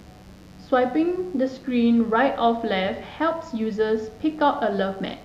swiping the screen right of left helps users pick out a love